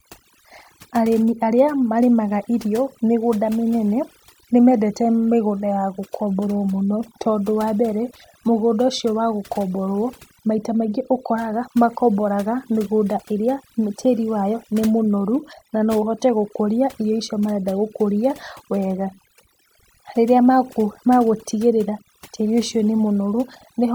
Arĩmi arĩa marĩmaga irio mĩgũnda mĩnene, nĩmendete mĩgũnda ya gũkomborwo mũno, tondũ wa mbere mũgũnda ũcio wa gũkomborwo maita maingĩ ũkoraga, makomboraga mĩgũnda ĩrĩa tĩri wayo nĩ mũnoru na no ũhote gũkũria irio icio marenda gũkũria wega. Rĩrĩa megũtigĩrĩra tĩri ũcio nĩ mũnoru, nĩho